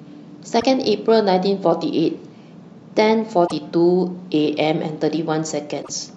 Second April nineteen forty eight ten forty two A M and thirty one Seconds